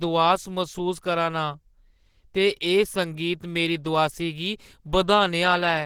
दोआस मसूस करा 'रना आं ते एह् संगीत मेरी दोआसी गी बधाने आह्‌ला